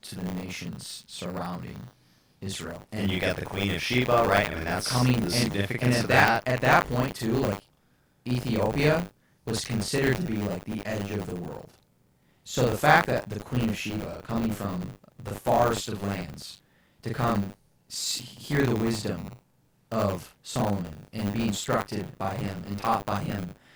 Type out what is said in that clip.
to the nations surrounding Israel. And, and you got the Queen of Sheba, right? I mean, that's coming, the significance and of that, that. At that point, too, like Ethiopia was considered to be like the edge of the world. So the fact that the Queen of Sheba coming from the forest of lands to come hear the wisdom of Solomon and be instructed by him and taught by him.